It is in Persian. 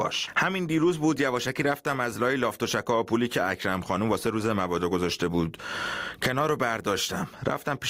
باش همین دیروز بود یواشکی رفتم از لای لافتوشکا پولی که اکرم خانوم واسه روز مبادا گذاشته بود کنار رو برداشتم رفتم پیش